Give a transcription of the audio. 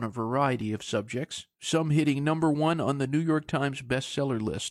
a variety of subjects, some hitting number one on the New York Times bestseller list.